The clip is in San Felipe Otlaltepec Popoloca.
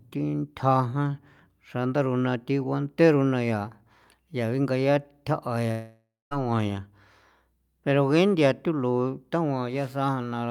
thi thja jan xra ndarona thi guantero na yaa yaa jingayathja'a xitauan yaa pero ngee nthia thulo taguan yaa sa xragua